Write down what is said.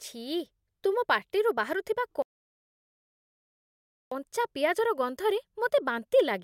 ଛିଃ, ତୁମ ପାଟିରୁ ବାହାରୁଥିବା କଞ୍ଚା ପିଆଜର ଗନ୍ଧରେ ମୋତେ ବାନ୍ତି ଲାଗେ।